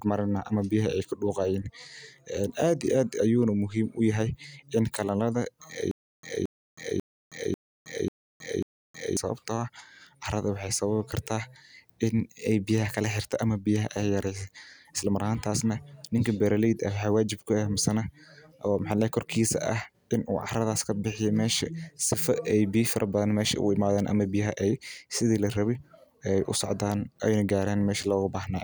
lona jaroka bixiyo mesha sifa biyaha meshi larawe ee u garan sas waye sitha laarawo mark shaqa muhiim